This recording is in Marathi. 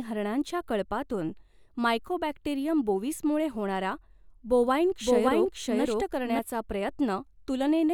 हरणांच्या कळपातून मायकोबॅक्टेरियम बोविसमुळे होणारा बोवाइन क्षयरोग नष्ट करण्याचा प्रयत्न तुलनेने